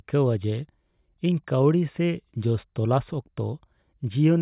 ᱟᱭᱠᱟᱹᱣᱟ ᱡᱮ ᱤᱧ ᱠᱟᱹᱣᱰᱤ ᱥᱮ ᱡᱚᱥ ᱛᱚᱞᱟᱥ ᱚᱠᱛᱚ ᱡᱤᱭᱚᱱ